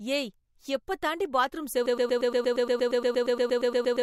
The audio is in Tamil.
ஏய் எப்பதான்டி பாத்ரூம் செவுரு